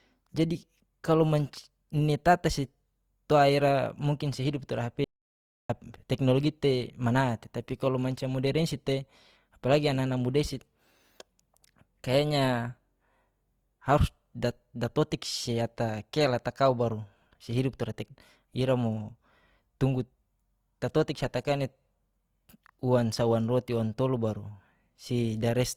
Jadi kalo manc nini tata si ta ira mungkin si hidup tura hp hap teknologi te manatei tapi kalo mancia moderen isi te apalagi anana muda isi kayanya harus da datotik si ata kel ata kau baru si hidup tura tek ira mo tunggu tatotik si ata ka net uwan sa, uwan roti, uwan tolu, baru si darestar